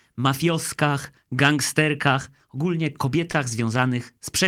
mafioskach, gangsterkach, ogólnie kobietach związanych z